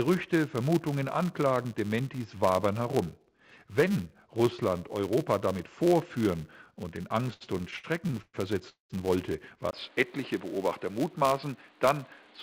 Gerüchte, Vermutungen, Anklagen, Dementis wabern herum. Wenn Russland Europa damit vorführen und in Angst und Schrecken versetzen wollte, was etliche Beobachter mutmaßen, dann sollten wir den